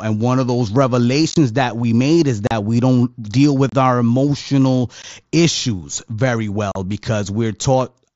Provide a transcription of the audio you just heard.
and one of those revelations that we made is that we don't deal with our emotional issues very well because we're taught